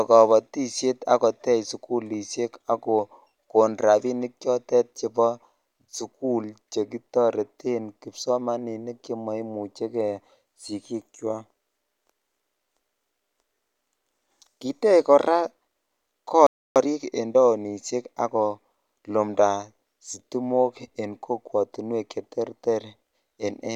kobotishet ak kotech sukulishek akokoin rabishek chotet chebo sukul chekitoreten kipsomaninik chemoimuchigee sikik kwak. Kiyach Koraa korik en townishek akolumda sitimok en kokwotunwek cheterter en